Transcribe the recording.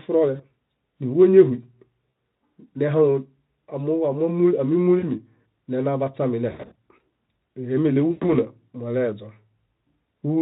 kufirole níɦuoeñahui, amimulimi, nenabaśami neɭew emeɭeġuġaruna muleeźon úlu